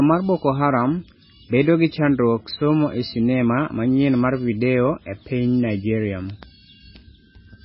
mar Boko Haram 'bedo gi chandruok somo' e sinema manyien mar video e pny Nigeria